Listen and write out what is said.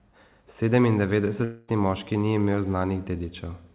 Sedemindevetdesetletni moški ni imel znanih dedičev.